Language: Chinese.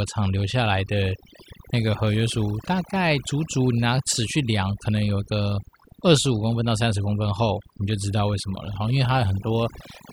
厂留下来的那个合约书，大概足足你拿尺去量，可能有个二十五公分到三十公分厚，你就知道为什么了。好，因为它有很多它